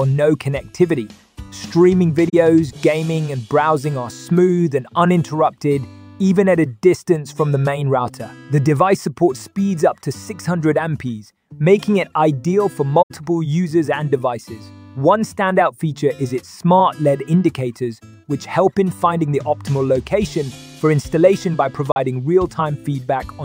or no connectivity, Streaming videos, gaming, and browsing are smooth and uninterrupted, even at a distance from the main router. The device supports speeds up to 600 amps, making it ideal for multiple users and devices. One standout feature is its smart LED indicators, which help in finding the optimal location for installation by providing real-time feedback